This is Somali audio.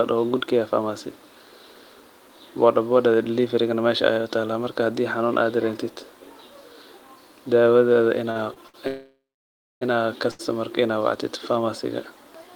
ladhaho[good care pharmacy. Bodhabodhada dilivarigana meesha ay taalaa. Marka, haddii aad hanuun aad dareentid, daawadaada inaay kastamarka inaa wactid faamasiga.